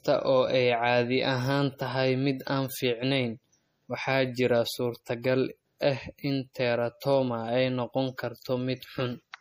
oo ay caadi ahaan tahay mid aan fiicneyn, waxaa jira suurtagal ah in teratoma ay noqon karto mid xun.